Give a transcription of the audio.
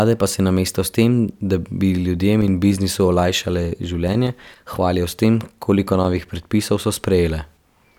Vlade pa se namesto s tem, da bi ljudem in biznisu olajšale življenje, hvalijo s tem, koliko novih predpisov so sprejele.